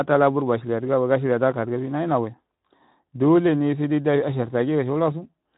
tala burba shirya tikaka bai ka shiryata ka katibi, na yinabai dolene sede dafi ashar take ka kinan kasu.